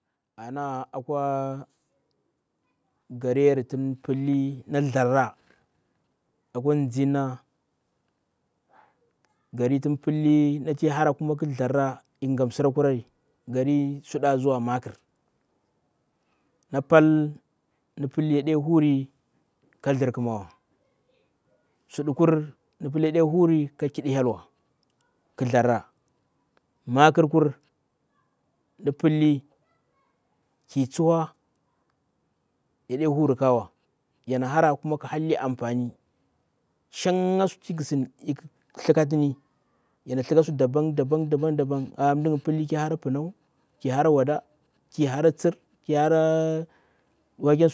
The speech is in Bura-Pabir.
Ana akwar gariyere tu mdu pilli na thajarra akwai ndzenna kari tu mda pilli ti hara ti khi thjarra ei suɗa zuwa mkr napal mda pilli yade hurika tdzir kmawa, suɗukur mda pilli yade hurika kidi hyel wa. k tdjarra, makr mda pilli ki tsuhoay yade hurri khi karwa. Yana hara kuma khi hanlli anfani shanga sutu i tstikatini, yana tstika su daban daban daban daban, aa mda ngni pilli ki hara pinaun, aa ki hara wuda ki hara tsir, ki hara waken